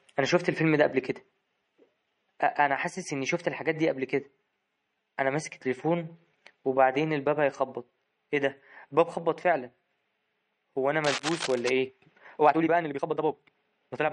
أنا شوفت الفيلم ده قبل كده أنا حاسس إني شوفت الحاجات دي قبل كده أنا ماسك التليفون وبعدين الباب هيخبط، ايه ده؟ الباب خبط فعلا هو أنا ملبوس ولا ايه أوعا تقولي بقي ان اللي بيخبط ده بابا، ده طلع بابا